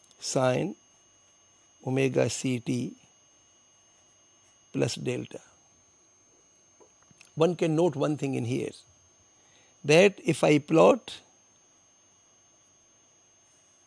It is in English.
sin omega Ct plus delta. One can note one thing in here that if I plot